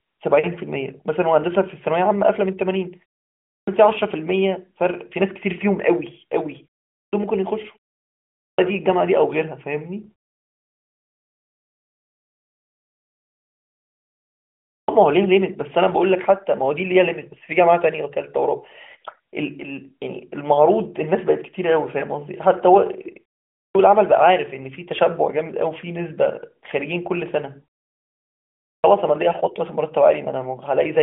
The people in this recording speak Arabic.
70% مثلا وهندسه في الثانويه عامه قافله من 80 كان في 10% فرق في ناس كتير فيهم قوي قوي كلهم ممكن يخشوا سواء دي الجامعه دي او غيرها فاهمني ما هو ليه ليميت بس انا بقول لك حتى ما هو دي اللي هي ليميت بس في جامعه تانية وتالتة ورابعه ال ال يعني المعروض الناس بقت كتير قوي فاهم قصدي حتى هو سوق العمل بقى عارف ان في تشبع جامد قوي في نسبه خارجين كل سنه فخلاص انا ليه احط مثلا مرتب عالي ما انا م- هلاقي